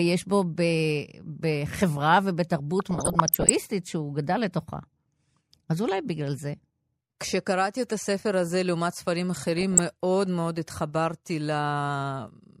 התבייש בו בחברה ובתרבות מאוד מצ'ואיסטית שהוא גדל לתוכה. אז אולי בגלל זה. כשקראתי את הספר הזה לעומת ספרים אחרים, מאוד מאוד התחברתי לתיאורים